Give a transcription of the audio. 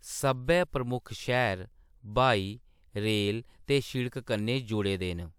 सब्भै प्रमुक्ख शैह्‌र ब्हाई, रेल ते सिड़क कन्नै जुड़े दे न।